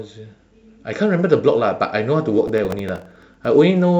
zero I can't remember the block lah but I know how to walk there only lah I only know